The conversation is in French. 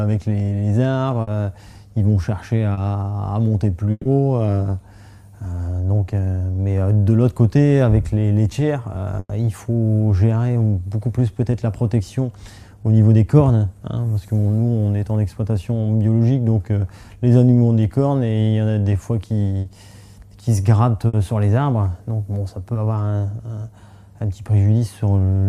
avec les, arbres, euh, ils vont chercher à, monter plus haut. donc, mais de l'autre côté, avec les, les il faut gérer beaucoup plus peut-être la protection au niveau des cornes, hein, parce que nous, on est en exploitation biologique, donc les animaux ont des cornes et il y en a des fois qui, qui se grattent sur les arbres. Donc bon, ça peut avoir un, un petit préjudice sur